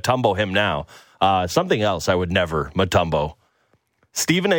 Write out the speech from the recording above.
Mutombo him now. Uh, something else I would never Mutombo. Stephen